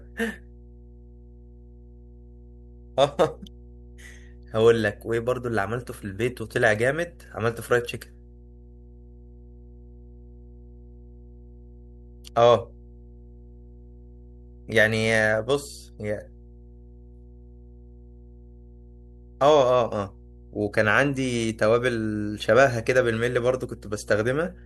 هقول لك وايه برضو اللي عملته في البيت وطلع جامد عملته فرايد تشيكن اه يعني آه، بص يا- اه اه اه وكان عندي توابل شبهها كده بالملي برضو كنت بستخدمها